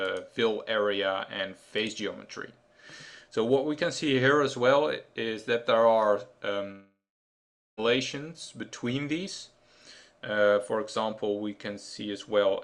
uh, fill area and face geometry. So what we can see here as well is that there are um, relations between these. Uh, for example, we can see as well